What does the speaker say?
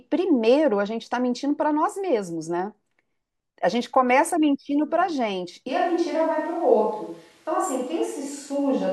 primeiro, a gente está mentindo para nós mesmos, né? A gente começa mentindo pra gente e a mentira vai pro outro. Então, assim, quem se suja,